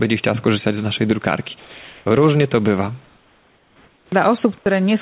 będzie chciała skorzystać z naszej drukarki. Różnie to bywa. Dla osób, które nie